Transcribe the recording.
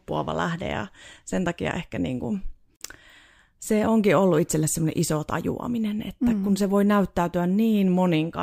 pulppuava lähde ja sen takia ehkä niin kuin se onkin ollut itselle semmoinen iso tajuaminen, että mm. kun se voi näyttäytyä niin monin